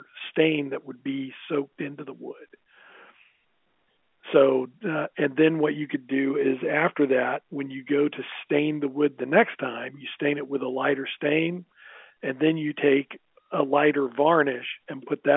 stain that would be soaked into the wood. So, uh, and then what you could do is after that, when you go to stain the wood the next time, you stain it with a lighter stain, and then you take a lighter varnish and put that